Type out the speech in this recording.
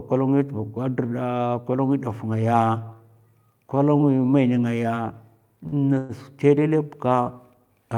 drdda tva kolonkwi daf ngaya kolonkwin mèn ngaya nas tèlèlè bka